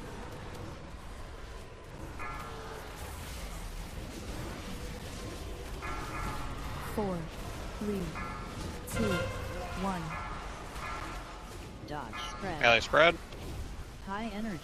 four, three, two, one. Dodge spread. Alley spread. High energy.